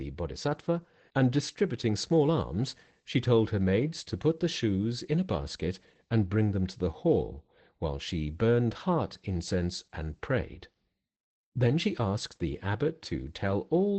the Bodhisattva and distributing small alms, she told her maids to put the shoes in a basket and bring them to the hall, while she burned heart incense and prayed. Then she asked the abbot to tell all